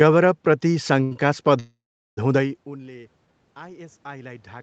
कभरअपप्रति शङ्कास्पद हुँदै, उनले आइएसआईलाई ढाक्ने काम